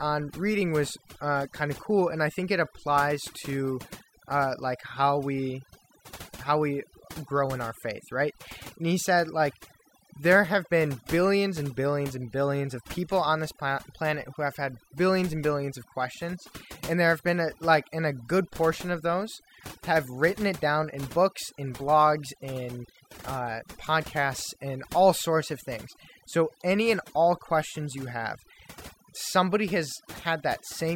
on reading was uh, kind of cool, and I think it applies to uh, like how we how we grow in our faith, right? And he said like there have been billions and billions and billions of people on this planet who have had billions and billions of questions and there have been a, like in a good portion of those have written it down in books in blogs in uh, podcasts and all sorts of things so any and all questions you have somebody has had that same